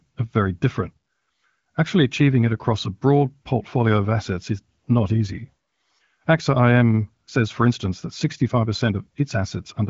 are very different. Actually, achieving it across a broad portfolio of assets is not easy. AXA IM says, for instance, that 65% of its assets under